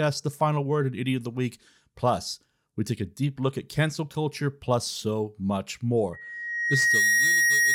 The Final Word, and Idiot of the Week. Plus, we take a deep look at cancel culture, plus so much more. This is a really great